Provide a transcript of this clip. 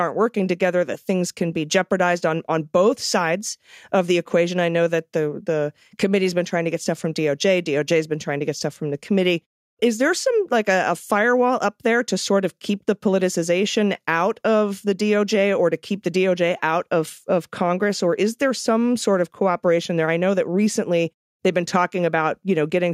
aren't working together that things can be jeopardized on on both sides of the equation. I know that the the committee's been trying to get stuff from DOJ, DOJ's been trying to get stuff from the committee. Is there some like a, a firewall up there to sort of keep the politicization out of the DOJ or to keep the DOJ out of of Congress or is there some sort of cooperation there? I know that recently they've been talking about, you know, getting